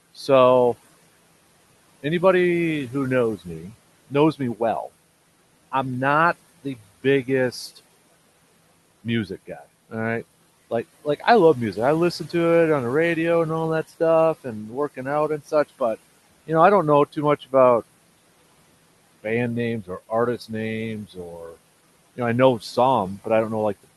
So, anybody who knows me knows me well. I'm not the biggest music guy. All right like like I love music. I listen to it on the radio and all that stuff and working out and such, but you know, I don't know too much about band names or artist names or you know, I know some, but I don't know like the